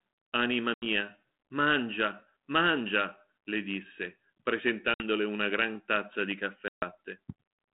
Anima mia; mangia, mangia, – le disse, presentandole una gran tazza di caffelatte.